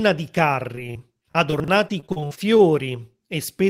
di carri, adornati con fiori e